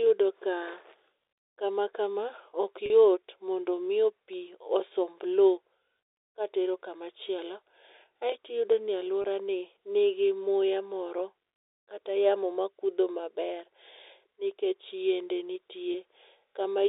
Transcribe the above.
iyudo ka kama kama ok yot mondo miyo pi osomb lowo katero kama chielo. Aeto iyudo ni alwora ni nigi muya moro kata yamo makutho maber. Nikech yiende nitie. Kama